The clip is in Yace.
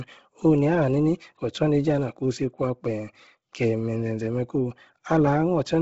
meh. onu nia nani-ni kor tchor neījē-anah kun-si-kwa kpeem keyi-meƷen-Ʒe-meh-koh. alahno-otchor-neīje